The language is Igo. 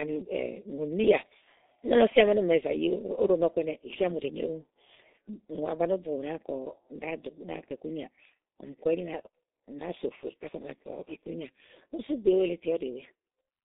ani ùŋò nì níìyà, ɛnɛ́lɔ síã àámi màa zayi óɖo nɔ̀ ku ɛnɛ́ɛ ùŋò aba nó ɖò nàáa dò nàáa kɔ ikúnyiàà. ɔ̀mì kò ɛɖí nàáa, ì nàáa sòfè ása à màáa kɔ ikúnyià úni sú ìgbè wèelèe tè yá ù ɖèe we.